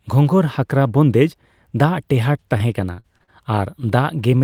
ᱜᱷᱚᱸᱜᱚᱨᱼᱦᱟᱠᱨᱟ ᱵᱚᱱᱫᱮᱡ ᱫᱟᱜ ᱴᱮᱦᱟᱴ ᱛᱟᱦᱮᱸᱠᱟᱱᱟ ᱟᱨ ᱫᱟᱜ ᱜᱮᱢᱮᱨ